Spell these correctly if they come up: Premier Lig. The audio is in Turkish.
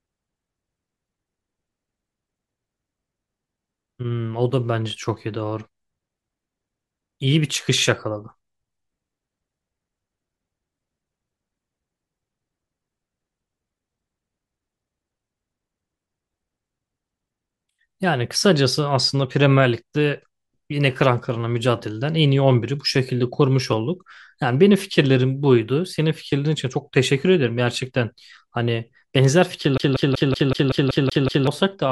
Hmm, o da bence çok iyi doğru. İyi bir çıkış yakaladı. Yani kısacası aslında Premier Lig'de yine kıran kırana mücadeleden en iyi 11'i bu şekilde kurmuş olduk. Yani benim fikirlerim buydu. Senin fikirlerin için çok teşekkür ederim. Gerçekten hani benzer fikirlerde olsak da